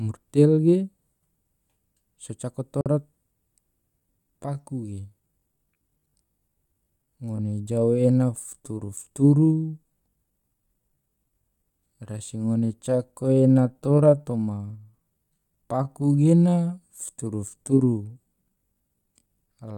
murtel ge so cako tora paku ge, ngone jau ena foturu-foturu, rasi ngone cako ena tora toma paku gena foturu-foturu,